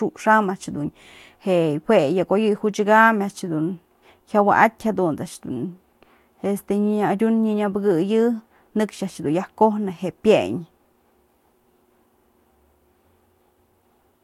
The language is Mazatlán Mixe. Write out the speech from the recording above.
axu'ux am a'ax dun je'e jue yak oyëy odyëkam a'ax dun jyawa'atyë jadunt's a'ax dun nënya'adyun nënya'abëkëyi nëkxë a'ax dun yajkojnë pyeñ.